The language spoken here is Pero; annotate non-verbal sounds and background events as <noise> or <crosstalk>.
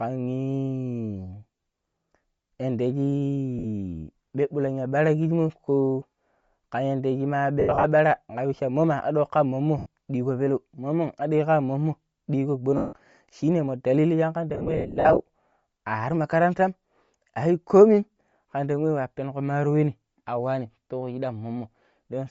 kan yiii yanda <hesitation> bebbulon ya bara kiji mon ka yanda shi ma bara sha mo ma hadu kan mommo diiƙo peleu mommo hadi kan mommommo diiƙo gɓonong shinema dalili shanga wei lau aa aru makarantan ayu komin kandan wei wa penuƙo maaro weini a wani tuko shidam mommo.